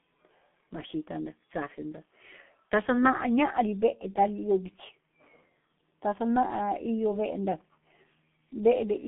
manguitana xaxína taxana yanrí vee tayii yo'ó ichí taxana ihó ne'e ná ndevii